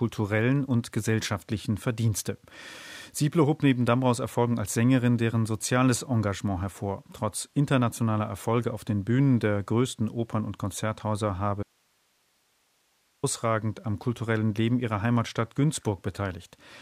kulturellen und gesellschaftlichen Verdienste. Siebler hob neben Damraus Erfolgen als Sängerin deren soziales Engagement hervor. Trotz internationaler Erfolge auf den Bühnen der größten Opern und Konzerthäuser habe herausragend am kulturellen Leben ihrer Heimatstadt Günzburg beteiligt.